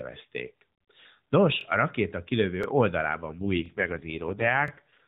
nevezték. Nos, a rakétakilövő oldalában bújik meg az íródeák,